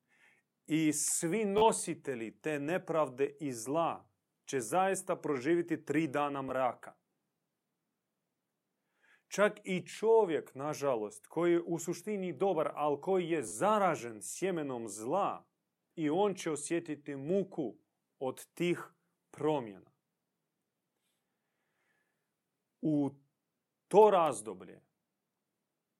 i svi nositelji te nepravde i zla će zaista proživiti tri dana mraka. Čak i čovjek, nažalost, koji je u suštini dobar, ali koji je zaražen sjemenom zla, i on će osjetiti muku od tih promjena. U to razdoblje